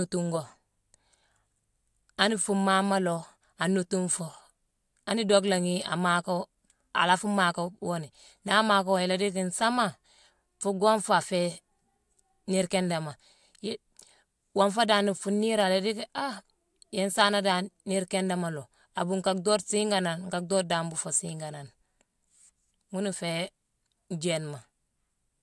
nuudetuungh go. Ani fuu mmaama loo, an nuudetuungh foo. Ani dock langhi, aa maaka-o-a la fuu maaka wooni. Naa amaaka wooni, ila dii yicki nsaama, fuu gwonfa aféé niir kiindéma. I-wonfa dan fuu niirone ila diiki haa yéé nsaana dan niir kinda maloo. Abuu nka dhoode siiganane, nka dhoode dan buufo siiganane. Ghuna féé jéénema.